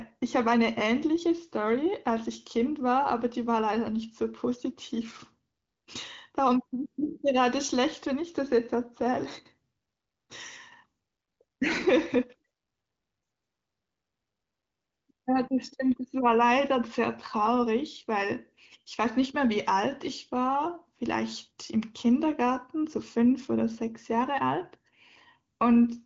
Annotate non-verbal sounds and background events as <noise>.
ich habe eine ähnliche Story, als ich Kind war, aber die war leider nicht so positiv. Darum bin ich gerade schlecht, wenn ich das jetzt erzähle. <laughs> Ja, das stimmt. Das war leider sehr traurig, weil ich weiß nicht mehr, wie alt ich war. Vielleicht im Kindergarten, so fünf oder sechs Jahre alt. Und